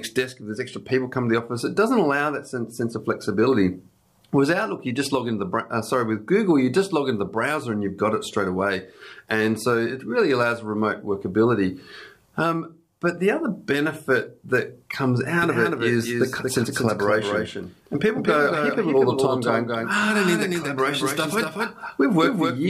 next desk if there's extra people come to the office. It doesn't allow that sense of flexibility. With Outlook, you just log into the uh, sorry with Google, you just log into the browser and you've got it straight away, and so it really allows remote workability. Um, but the other benefit that comes out of it is the sense of collaboration. And people go, I hear people all the time going, oh, I don't need that collaboration stuff. I, we've worked for